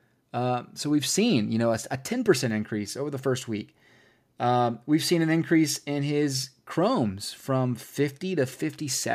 Um, so we've seen, you know, a, a, 10% increase over the first week. Um, we've seen an increase in his chromes from 50 to 57.